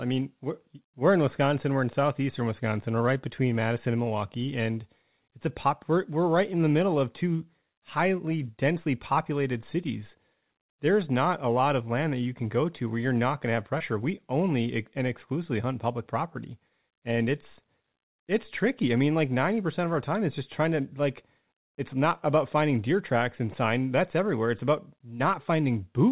I mean we're we're in Wisconsin. We're in southeastern Wisconsin. We're right between Madison and Milwaukee, and it's a pop. We're, we're right in the middle of two highly densely populated cities. There's not a lot of land that you can go to where you're not going to have pressure. We only and exclusively hunt public property, and it's it's tricky. I mean, like ninety percent of our time is just trying to like. It's not about finding deer tracks and sign. That's everywhere. It's about not finding boot